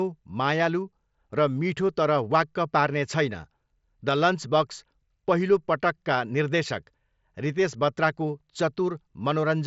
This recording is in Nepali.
मायालु, र मिठो तर वाक्क पार्ने छैन, द लन्चबक्स पहिलो पटकका निर्देशक रितेश बत्राको चतुर मनोरञ्जक